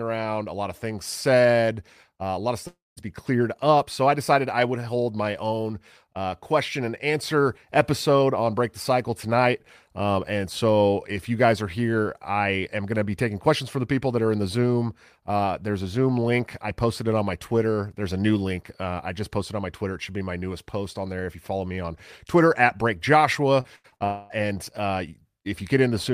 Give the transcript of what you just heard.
around, a lot of things said, uh, a lot of stuff to be cleared up. So I decided I would hold my own uh, question and answer episode on Break the Cycle tonight. Um, and so if you guys are here, I am going to be taking questions from the people that are in the Zoom. Uh, there's a Zoom link. I posted it on my Twitter. There's a new link. Uh, I just posted on my Twitter. It should be my newest post on there if you follow me on Twitter at Break Joshua. and if you get in the Zoom,